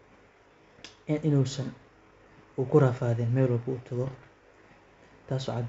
ee inuusan uu kurafaadin meel walba oo utaago taso